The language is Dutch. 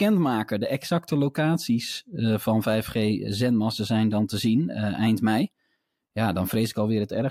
bekendmaken. De exacte locaties van 5G-zendmasten zijn dan te zien eind mei. Ja, dan vrees ik alweer het ergste.